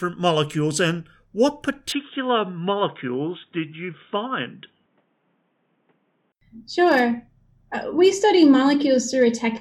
molecules and what particular molecules did you find? Sure. Uh, we study molecules through a technique